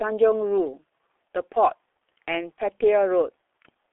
Tanjong Rhu The Pod and Petir Road